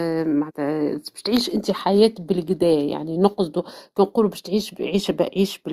معتا بيش تعيش أنت حياة بالقدا يعني نقصدو تنقولو باش تعيش عيشة عيش